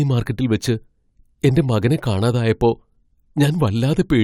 മാർക്കറ്റിൽ വച്ച് എന്റെ മകനെ കാണാതായപ്പോ ഞാൻ വല്ലാതെ